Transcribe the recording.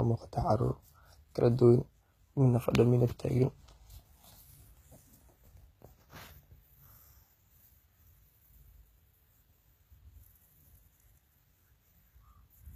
umugata carur kaladuwan, midna fadiyo mid tagan.